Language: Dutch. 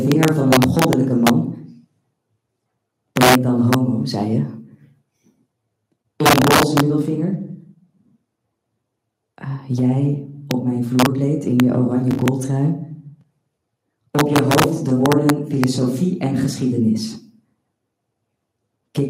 vinger van een goddelijke man. Ben ik dan homo, zei je. Een roze middelvinger. Eh, jij op mijn vloerkleed in je oranje kooltrui op je hoofd de woorden filosofie en geschiedenis.